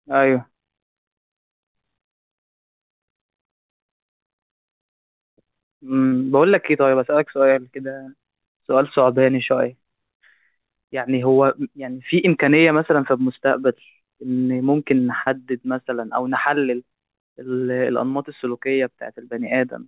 أيوه أمم، بقول لك إيه طيب أسألك سؤال كده سؤال صعباني شوية يعني هو يعني في إمكانية مثلا في المستقبل إن ممكن نحدد مثلا أو نحلل ال- الأنماط السلوكية بتاعت البني آدم